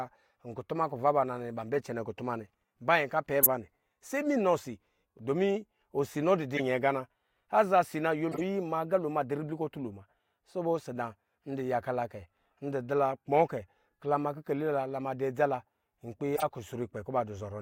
kutuma kuva ba nɛ ban bɛ cɛnɛ kutu ma ba nyɛ kɔ apɛ ava nɛ se minɔ osi domi osi nɔ dudɔ nyɛ aga na azaa osi na nyɛlo anyiya kɔ amaga madɔ nyɛlo sobo isi da ndu yaka kɛ ndu dɔ la kpɔɔ kɛ la ma kikile la tladɔ adza la nkpi asrukpɛ kɔ ba du zɔrɔ